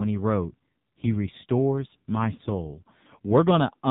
when he wrote, He restores my soul? We're going to